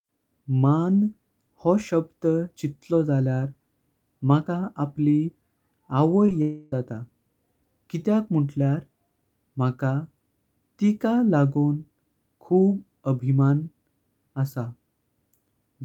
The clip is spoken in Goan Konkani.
मानो शबधचित्तलो जालयार माका आपली आवई जात। कित्याक मुन्तल्यार माका तिका लागों हुल अभिमान आसां